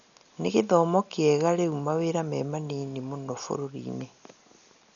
Nĩ gĩthomo kĩega rĩu mawĩra me manini mũno bũrũri -inĩ